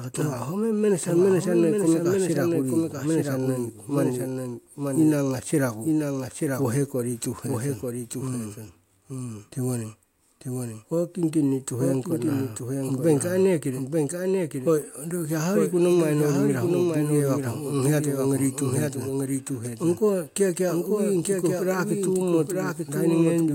tatapu nawa'ho meng manager noi komikah siraku riku owoheko rituhetong, tiwoning. Ho kingking ni tuhengkong, tiwoning. Ho kingking nii tuheng kong nahah ong benki aii neeki hoi hoiya riku nommai mirahu owo pu'yewaku ong hiya tu'ki rituh hetong. Ongkoh kiakia' uwing tiki raki tum'otuku ong koto